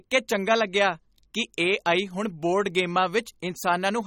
ਕੇ ਚੰਗਾ ਲੱਗਿਆ ਕਿ ਏ.ਆਈ. ਹੁਣ ਬੋਰਡ ਗੇਮਾਂ ਵਿੱਚ ਇਨਸਾਨਾਂ ਨੂੰ